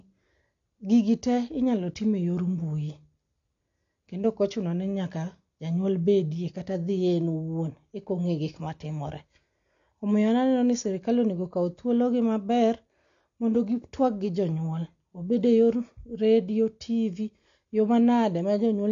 gigi te inyalo time yor mbui. Kendo okochuno ni nyaka janyuol bedie kata dhiye en owuon ekong'e gik matimore. Omiyo an aneno ni sirikal onego okaw thuolo gi maber mondo gi twag gi jonyuol. Obed e yor redio, TV, yo manade ma jonyuol